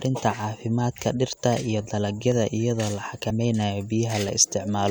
caafimaadka dhirta iyo dalagyada iyadoo la xakameynayo biyaha la isticmaalo.